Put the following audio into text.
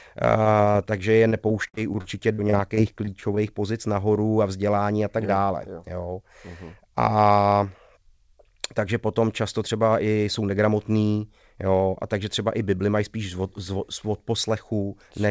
Eh, takže je nepouštějí určitě do nějakých klíčových pozic nahoru a vzdělání a tak dále. Jo. jo. Mhm. A takže potom často třeba i jsou negramotní, jo, a takže třeba i Bibli mají spíš z, od, odposlechu,